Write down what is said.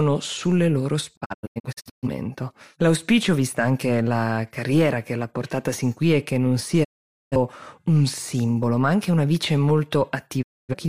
sulle loro spalle in questo momento. L'auspicio, vista anche la carriera che l'ha portata sin qui, è che non sia un simbolo, ma anche una vice molto attiva occhi